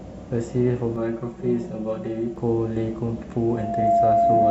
a series of biographies about David Kwo Loy Keng Foo and Teresa Hsu was